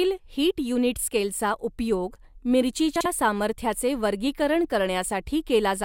heat unit स्केलचा उपयोग मिर्चीच्या सामर्थ्याचे वर्गीकरण करण्यासाठी केला